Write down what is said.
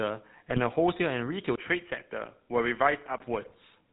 and the wholesale and retail trade sector were revised upwards